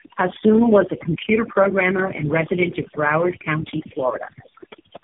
Hassoun was a computer programmer and resident of Broward County, Florida.